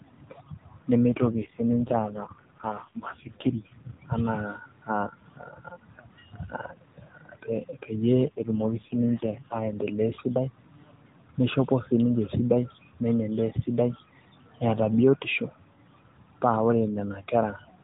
nemeitoki sii ninche aata aa mafikiri anaa aa peyie etumoki sii ninche aendelea esidai, nishopoi sii ninche esidai. nenya edaa esidai. neeta biotisho paa ore Nena kera